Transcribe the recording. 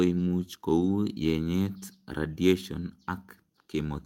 koimuch kou yenyet, radiation ak